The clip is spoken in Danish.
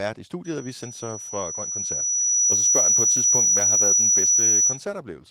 vært i studiet, og vi sendte sig fra Grøn Koncert. Og så spørger han på et tidspunkt, hvad har været den bedste koncertoplevelse?